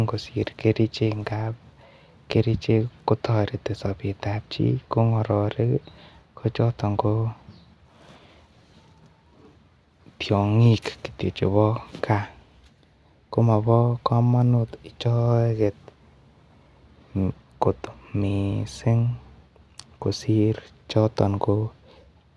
kosir kerichek ng'ab kerichek kotoreti sobet ab chii ko ng'ororik ko choton ko tiong'ik kityo chebo gaa, komobo komonut icheget koot missing kosir choton ko